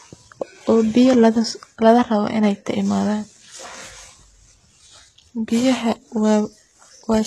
iney biya kaimathan biyahaa